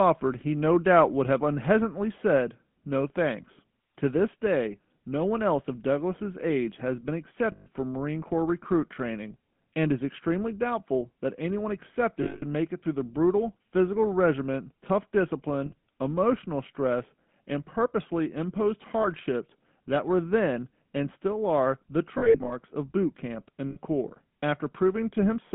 offered, he no doubt would have unhesitantly said, No thanks. To this day, no one else of Douglas's age has been accepted for Marine Corps recruit training, and is extremely doubtful that anyone accepted make it through the brutal physical regimen, tough discipline, emotional stress, and purposely imposed hardships that were then and still are the trademarks of boot camp in Corps. After proving to himself